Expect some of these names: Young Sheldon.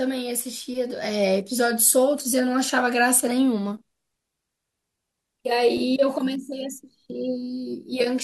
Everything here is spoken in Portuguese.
também assistia é, episódios soltos e eu não achava graça nenhuma. E aí eu comecei a assistir Young